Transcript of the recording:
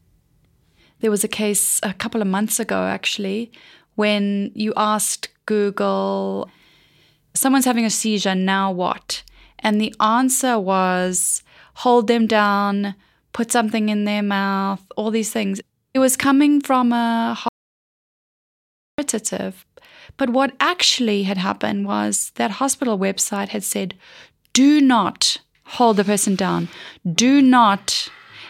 There was a case a couple of months ago, actually, when you asked Google, someone's having a seizure, now what? And the answer was hold them down, put something in their mouth, all these things. It was coming from a authoritative. But what actually had happened was that hospital website had said, do not hold the person down. Do not.